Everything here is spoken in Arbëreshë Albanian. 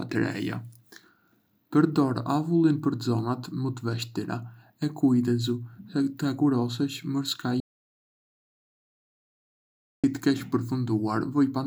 të reja. Përdor avullin për zonat më të vështira e kujdesu të hekurosësh mirë skajet të kesh përfunduar, vëj